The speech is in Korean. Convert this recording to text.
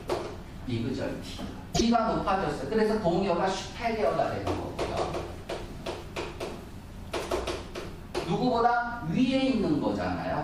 이그절 T. 지위가 높아졌어요. 그래서 동요가 슈페리어가 되는 거고요. 누구보다 위에 있는 거잖아요.